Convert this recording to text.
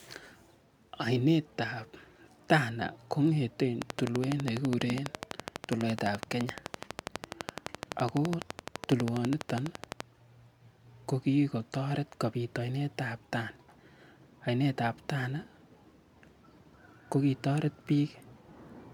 Ainet ap Tana kong'eten tulwet ne kikure Tulwet ap Kenya. Ako tuwaniton ko kikotaret kopit ainet ap Tana. Ainet ap Tana, ko kikotaret piik